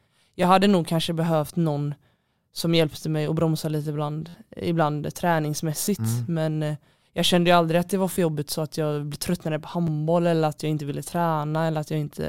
jag hade nog kanske behövt någon som hjälpte mig att bromsa lite ibland, ibland träningsmässigt. Mm. Men eh, jag kände ju aldrig att det var för jobbigt så att jag tröttnade på handboll eller att jag inte ville träna eller att jag inte